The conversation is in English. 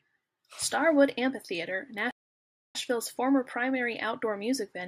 Starwood Amphitheatre, Nashville's former primary outdoor music